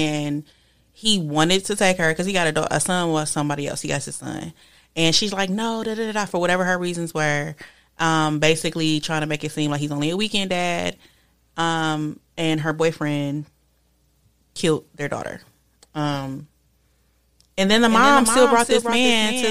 and he wanted to take her because he got a, do- a son with somebody else. He got his son, and she's like, no, da da da, da for whatever her reasons were. Um, basically trying to make it seem like he's only a weekend dad. Um, and her boyfriend killed their daughter. Um, and then the mom still brought this man to